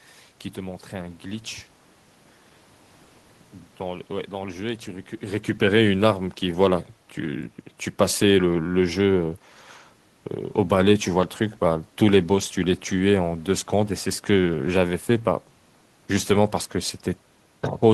qui te montrait un glitch dans le, ouais, dans le jeu et tu récu- récupérais une arme qui, voilà, tu, tu passais le, le jeu euh, au balai, tu vois le truc, bah tous les boss, tu les tuais en deux secondes et c'est ce que j'avais fait. Bah, justement parce que c'était trop